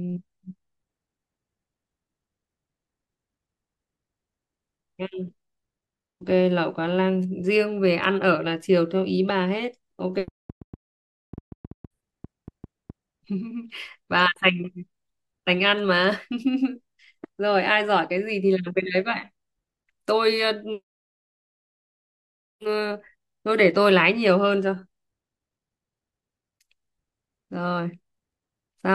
ok lẩu cá lăng riêng về ăn ở là chiều theo ý bà hết ok và thành thành ăn mà rồi ai giỏi cái gì thì làm cái đấy vậy tôi ờ, ờ, tôi để tôi lái nhiều hơn cho rồi